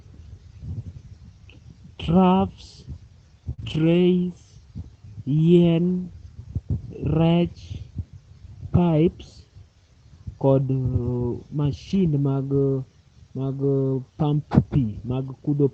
Troughs, rays, yien, rech pipes kod mashin mag pump pi, mag kudho